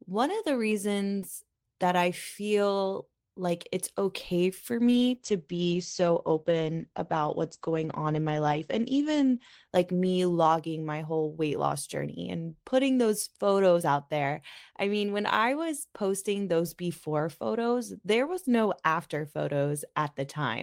one of the reasons that I feel like it's okay for me to be so open about what's going on in my life and even like me logging my whole weight loss journey and putting those photos out there. I mean, when I was posting those before photos, there was no after photos at the time.